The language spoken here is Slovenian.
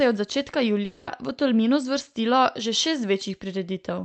je od začetka julija v Tolminu zvrstilo že šest večjih prireditev.